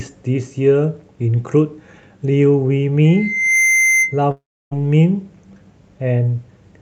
this year include Liew Wee Mee Lam Pin Min and